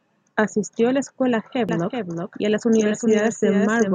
Asistió a la Escuela Havelock, y a las Universidades de Marlborough,